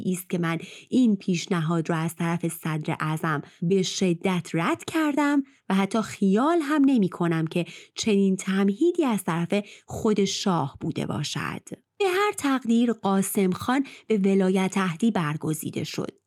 است که من این پیشنهاد را از طرف صدر اعظم به شدت رد کردم و حتی خیال هم نمی کنم که چنین تمهیدی از طرف خود شاه بوده باشد. به هر تقدیر قاسم خان به ولایت اهدی برگزیده شد.